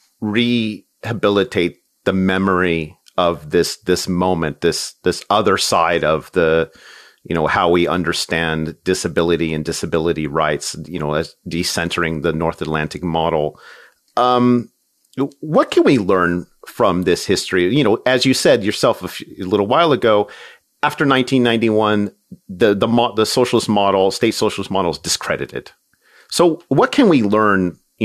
rehabilitate the memory of this this moment, this this other side of the you know how we understand disability and disability rights you know as decentering the north atlantic model um, what can we learn from this history. You know, as you said yourself a, few, a little while ago, after 1991, the the the socialist model, state socialist model, is discredited. So, what can we learn? You